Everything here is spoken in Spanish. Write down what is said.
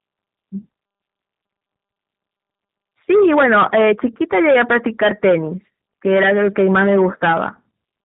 Sí, bueno, eh, chiquita llegué a practicar tenis, que era el que más me gustaba.